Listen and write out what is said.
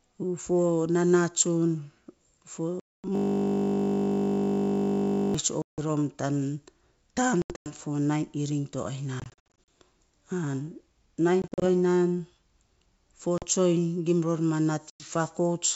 u fo nana tsun fo parits rom tan, tan fo nainy iriny to ai nan. An nainy to ai nan, fo tsoiny gim ror ma nating fakouts